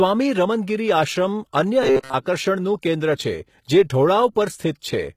સ્વામી રમનગિરી આશ્રમ અન્ય એક આકર્ષણનું કેન્દ્ર છે, જે ઢોળાવ પર સ્થિત છે.